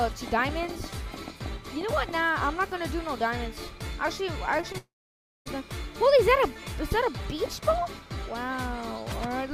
to diamonds. You know what? Nah, I'm not gonna do no diamonds. Actually, I actually, diamonds. Holy, is that a is that a beach ball? Wow. All right, let